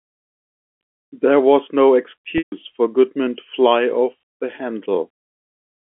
There was no excuse for Goodman to fly off the handle.